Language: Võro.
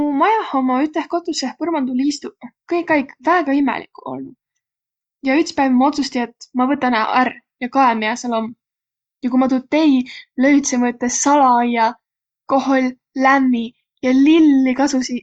majah ommaq üteh kotussõh põrmanduliistuq kõikaig väega imeliguq olnuq. Ja ütspäiv ma otsusti, et ma võta naaq ärq ja kae, miä sääl om. Ja ku ma tuud tei, löüdse ma üte salaaia, koh oll' lämmi ja lilli kasusi